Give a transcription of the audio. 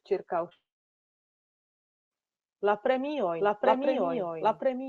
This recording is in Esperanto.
ĉirkaŭ “La premiojn, la premiojn.”